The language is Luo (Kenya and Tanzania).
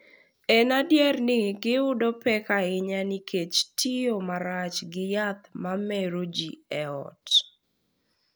En adier ni, giyudo pek ahinya nikech tiyo marach gi yath ma mero ji e ot,